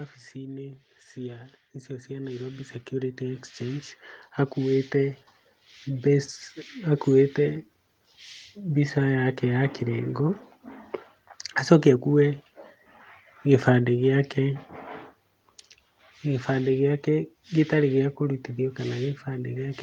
wabici-inĩ cia icio cia Nairobi Securities Exchange akuĩte, akuĩte mbica yake ya kĩrengo, acoke akue gĩbandĩ gĩake, gĩbandĩ gĩake gĩtarĩ gĩa kũrutithio kana gĩbandĩ gĩake